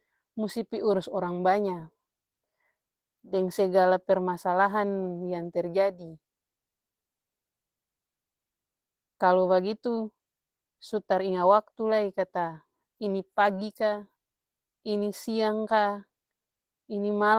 musti pi urus orang banya deng segala permasalahan yang terjadi. Kalu bagitu su tar inga waktu lai kata ini pagi ka, ini siang ka, ini malam